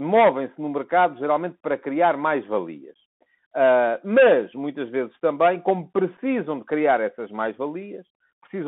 movem-se no mercado geralmente para criar mais valias. Uh, mas muitas vezes também, como precisam de criar essas mais-valias, precisam